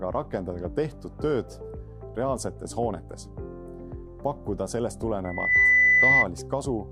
rakendada ka tehtud tööd reaalsetes hoonetes, pakkuda sellest tulenevat rahalist kasu